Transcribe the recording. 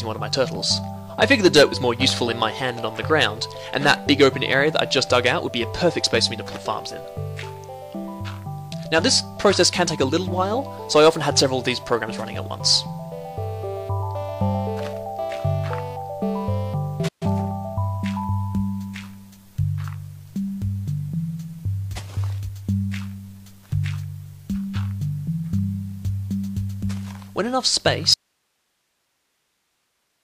one of my turtles. I figured the dirt was more useful in my hand than on the ground, and that big open area that I just dug out would be a perfect space for me to put the farms in. Now this process can take a little while, so I often had several of these programs running at once. When enough space, out,